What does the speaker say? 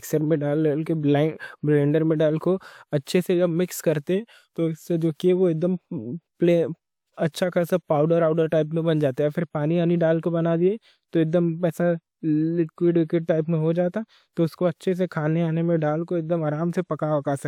میں ڈال کے، بلینڈر میں ڈال کو، اچھے سے جب مکس کرتے، تو اس سے اچھا کسا پاؤڈر ٹائپ بن جاتا۔ پھر پانی وانی ڈال کو بنا دیے، تو ایدم ایسا لیکویڈ لیکویڈ ٹائپ ہو جاتا۔ تو اس کو اچھے سے کھانے میں ڈال کو آرام سے پکا